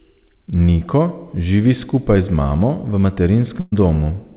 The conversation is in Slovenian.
Niko živi skupaj z mamo v materinskem domu.